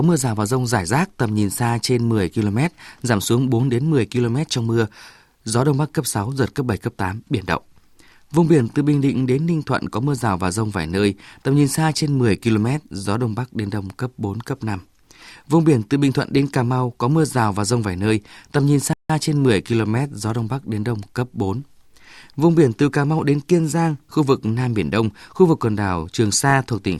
mưa rào và rông rải rác tầm nhìn xa trên 10 km, giảm xuống 4 đến 10 km trong mưa, gió đông bắc cấp 6, giật cấp 7, cấp 8, biển động. Vùng biển từ Bình Định đến Ninh Thuận có mưa rào và rông vài nơi, tầm nhìn xa trên 10 km, gió Đông Bắc đến Đông cấp 4, cấp 5. Vùng biển từ Bình Thuận đến Cà Mau có mưa rào và rông vài nơi, tầm nhìn xa trên 10 km, gió Đông Bắc đến Đông cấp 4. Vùng biển từ Cà Mau đến Kiên Giang, khu vực Nam Biển Đông, khu vực quần đảo Trường Sa thuộc tỉnh